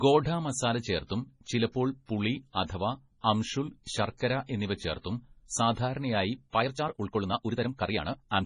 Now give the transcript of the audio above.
ഗോഡ മസാല ചേർത്തും ചിലപ്പോൾ പുളി അഥവാ അംഷുൽ, ശർക്കര എന്നിവ ചേർത്തും സാധാരണയായി പയർ ചാർ ഉൾക്കൊള്ളുന്ന ഒരുതരം കറിയാണ്